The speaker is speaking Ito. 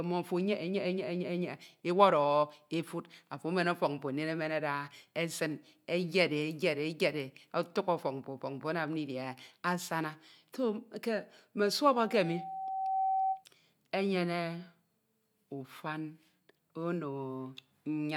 ofo enyeñe enyeneñ, enyeñe enyeñe ewọrọ efud afo emen ọfọñ mfo ndin emen ada esin eyed e eyed e ọtuk e ọtuk e ọfọñ mfo ọfọñ mfo anam didie, asana. Do mme suọp eke enyene ufan ono nnyin